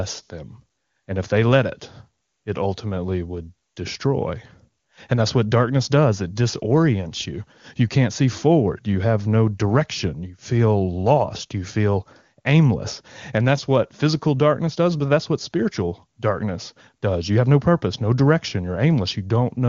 them. And if they let it, it ultimately would destroy. And that's what darkness does. It disorients you. You can't see forward. You have no direction. You feel lost. You feel aimless. And that's what physical darkness does, but that's what spiritual darkness does. You have no purpose, no direction. You're aimless. You don't know